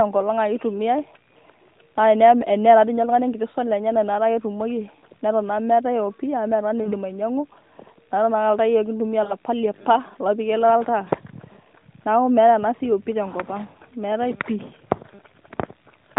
enkolong ake itumiai ,ee eneeta duo oltungani enkiti solar enye metaa ketumiai arashu meetai opii metaa miindim ainyangu ,atan aa ltai ake yiok kintumia laapa leapa opiki eilata oltaa ,neaku meeta ena tenkop ang, meetai pii